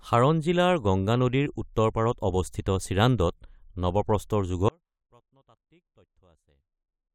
সাৰণ জিলাৰ গংগা নদীৰ উত্তৰ পাৰত অৱস্থিত চিৰান্দত নৱপ্ৰস্তৰ যুগৰ